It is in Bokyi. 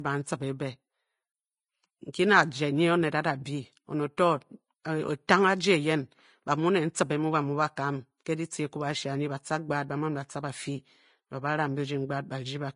ebe, nki ne ajye nyi oned a-da by, oned oto otang ajye eyen ba muu ne ntcibe mu ba muu ba kan ke ditce ekwubashi andi, ba tca gbad bamam batca ba-fyi, ba ba ram birding gbad ba rdi ba